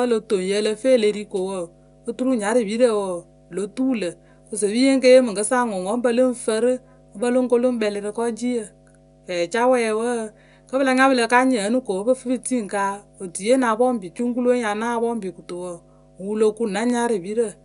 wǝ́ o lo toŋ yǝ ǝ lǝ fǝ e le ri ko wǝǝ oturu nyarɨpirǝ wǝǝ lo tuu lǝ̈. Kosopiye ŋ ke ŋ yee mǝŋkɨsa wǝŋwǝ wǝ́ ŋ pǝlɨ ŋ fǝrǝ wǝ́ ŋ pǝlɨ ŋ kolu ŋ kpɛlɩ rǝ kɔciyǝ fɛɛcáwɛɛwǝǝ. Kǝ́ pɨ la nya pɨ la ka nyɩŋ ǝnɨ ko wǝ́ pǝ fǝ pɨ tii ŋwǝ ŋ kaa otuiye ŋ na pɔŋpɩ cuŋkuluwe ŋ ya náa pɔŋpɩ kɨto wǝǝ. wǝ wǝ lo kuŋ na nyarɨpirǝ.